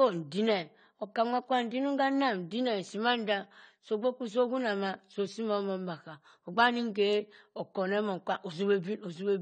kho ntimeh, oka- nwa kwam tinim hanam kho ntimeh. Agbe kwu sa ohuna ma, osim ima bhang ogbe wani nkhe okoneh emong kwam ozuwa ebin ozuwa